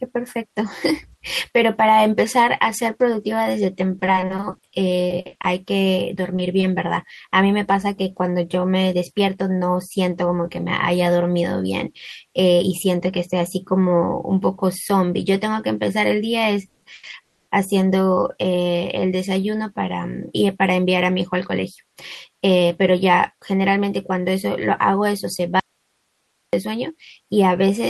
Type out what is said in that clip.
Qué perfecto. Pero para empezar a ser productiva desde temprano, eh, hay que dormir bien, ¿verdad? A mí me pasa que cuando yo me despierto no siento como que me haya dormido bien eh, y siento que estoy así como un poco zombie. Yo tengo que empezar el día es haciendo eh, el desayuno para, mm, y para enviar a mi hijo al colegio. eh, pero ya generalmente cuando eso lo hago eso se va, de sueño y a veces